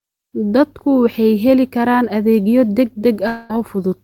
Dadku waxay heli karaan adeegyo degdeg oo fudud.